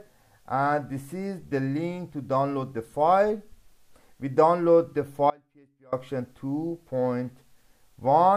and this is the link to download the file. We download the file Auction 2.1.